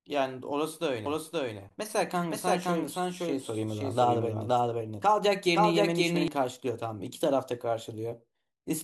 Yani orası da öyle. Mesela kanka sana şöyle bir şey sorayım o zaman daha da böyle net. Kalacak yerini yemeni içmeni karşılıyor tamam mı? İki tarafta karşılıyor.